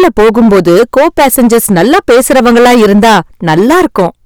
போகும்போது co passengers நல்ல பேசறவங்களா இருந்தா நல்லா இருக்கும்